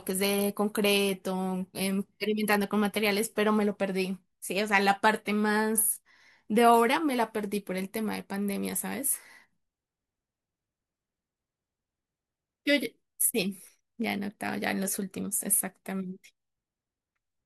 bloques de concreto, em, experimentando con materiales, pero me lo perdí. Sí, o sea, la parte más de obra me la perdí por el tema de pandemia, ¿sabes? Yo, ya- sí, ya en octavo, ya en los últimos, exactamente.